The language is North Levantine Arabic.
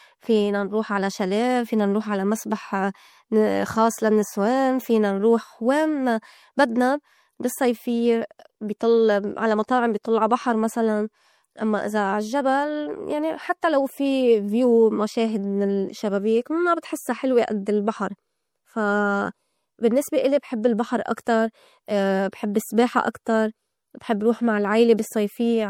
فينا نروح على شاليه، فينا نروح على مسبح ن- خاص للنسوان، فينا نروح وين ما بدنا بالصيفيّة بي طُل على مطاعم بي طُل عا بحر مسلاً، أمّا إذا عالجّبل يعني حتى لو في view مشاهد من الشبابيك ما بتحسّا حلوة قد البحر فا بالنّسبة اليي بحب البحر أكتر بحب السباحة أكتر، بحب روح مع العيلة بالصيفيّة